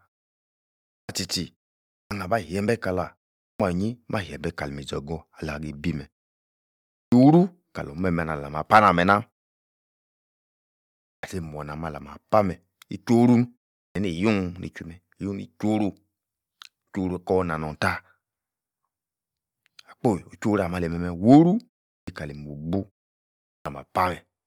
kpa tchi-tchi aha-bah hiebeh kalua omyi-nyi, mah-biebeh kala-mizorgah ali-bi-meh no'h-oru-kala-or-meh ala-mah-pana meh-nah asi-muorna-meh-alah mah pah meh, e-chworu neni yun ni chwui-meh, yi-yunh ni-chworu, e-chworu kor nah-norhn tah akpio, e-chworu ah-meh ali-meh, woru, dei-kali mobu na-mah pah-meh,